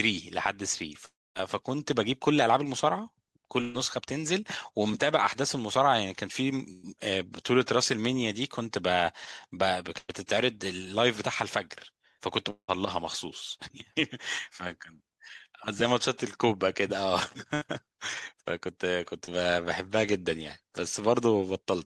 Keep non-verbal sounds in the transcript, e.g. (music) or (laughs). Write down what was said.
3 لحد 3 ف... فكنت بجيب كل ألعاب المصارعة كل نسخة بتنزل ومتابع أحداث المصارعة يعني كان في آه، بطولة راس المنيا دي كنت ب... ب... ب- كانت بتتعرض اللايف بتاعها الفجر فكنت لها مخصوص (laughs) فكان زي ماتشات الكوبا كده اه (laughs) فكنت كنت ب- بحبها جدا يعني بس برضو بطلت